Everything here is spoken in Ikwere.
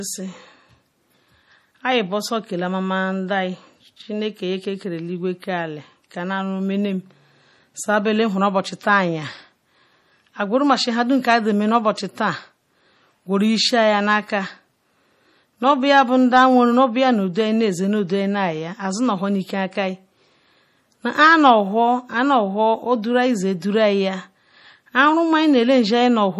sisia i ye kela nda chineke ke keru elegwe na eki ka na nuomenem sa bu ele huru obochi tan i yan guru obochi tan guru isana ake nubol ya boi nne nda awenrun nu baya ndo nezin nudiy nazin ny doya aaruminumu ale nshia nu